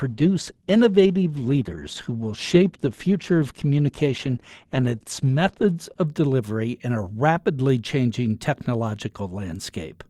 produce innovative leaders who will shape the future of communication and its methods of delivery in a rapidly changing technological landscape.